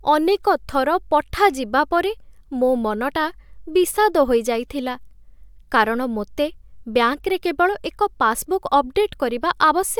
ଅନେକ ଥର ପଠାଯିବା ପରେ ମୋ ମନଟା ବିଷାଦ ହୋଇଯାଇଥିଲା, କାରଣ ମୋତେ ବ୍ୟାଙ୍କରେ କେବଳ ଏକ ପାସବୁକ୍ ଅପଡେଟ୍ କରିବା ଆବଶ୍ୟକ